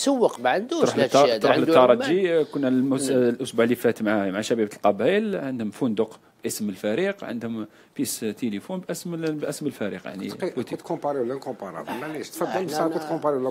ما عندوش تروح الشيء تروح للترجي كنا المس... الاسبوع اللي فات مع مع شباب القبائل عندهم فندق اسم الفريق عندهم بيس تيليفون باسم باسم الفريق يعني كنت كومباري ولا كومبارابل آه، معليش تفضل بصح كنت كومباري ولا